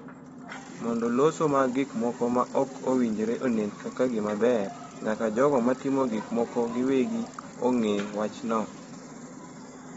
Mondo loso mag gik moko ma ok owinjore onen kaka gima ber, nyaka jogo ma timo gik moko giwegi ong’e wachno.